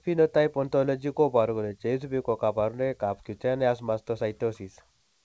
Phenotype Ontology koboru kole cheisubi kokabarunoik ab cutaneous mastocytosis